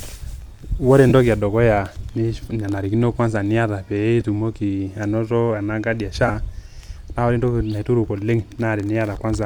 ore entoki edukuya nananrikono kuana pee iyata pee itumoi anoto ena kadi e SHA, naa ore entoki naituruk oleng naa pee iyata kuansa